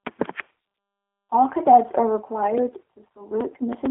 All cadets are required to salute commissioned